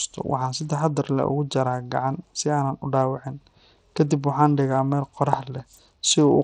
goosto, waxaan si taxaddar leh ugu jaraa gacan si aanan u dhaawicin. Kadib waxaan dhigaa meel qorrax leh si uu u